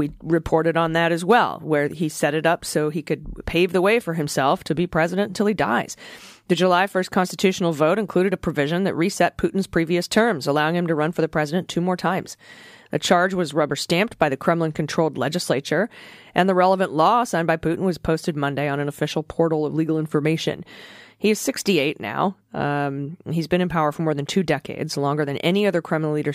reported on that as well, where he set it up so he could pave the way for himself to be president until he dies. The July 1st constitutional vote included a provision that reset Putin's previous terms, allowing him to run for the president two more times. The charge was rubber stamped by the Kremlin controlled legislature, and the relevant law signed by Putin was posted Monday on an official portal of legal information. He is 68 now. Um, he's been in power for more than two decades, longer than any other Kremlin leader